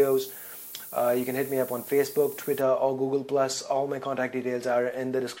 videos, uh, you can hit me up on Facebook, Twitter or Google+. All my contact details are in the